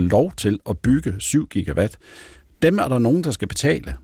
lov til at bygge 7 gigawatt, dem er der nogen, der skal betale.